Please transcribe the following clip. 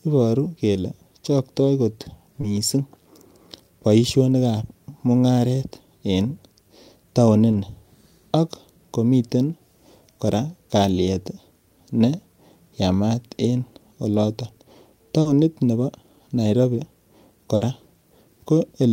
Iboru kele chokto kot mising boisionik ab mungaret en taonini amun miten kora kalyet ne Yamat en oloto taonit nebo Nairobi kora ko